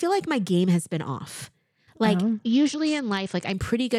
feel like my game has been off. Like uh-huh. usually in life, like I'm pretty good